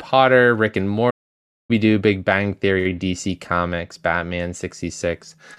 Potter, Rick and Morty, Doo, Big Bang Theory, DC Comics, Batman 66.